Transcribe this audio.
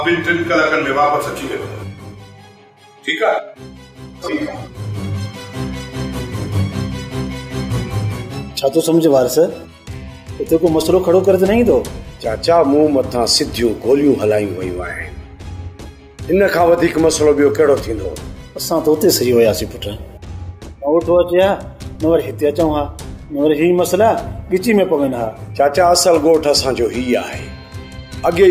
ॿिनि टिनि कलाकनि में वापसि अची वेंदुमि ठीकु आहे ठीकु आहे छा समझ वार सर हिते को मसलो खड़ो करे त न ईंदो चाचा मुंह मथा सिधियूं गोलियों हलाई हुई आहिनि इन खां वधीक मसइलो ॿियो अस तो उत सही वियासीं पुट मां वटि अचिया न वरी हिते अचूं हा न वरी हीअ मसइला में पवन हा चाचा असल गोठ अस हीउ आहे अॻे